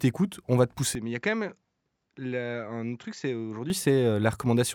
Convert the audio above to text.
tu écoutes, on va te pousser. Mais il y a quand même un truc, c'est aujourd'hui, c'est la recommandation